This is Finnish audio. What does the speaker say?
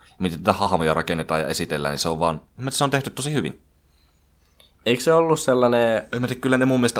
miten tätä hahmoja rakennetaan ja esitellään, niin se on vaan, se on tehty tosi hyvin. Eikö se ollut sellainen... Mä tiedä, kyllä ne mun mielestä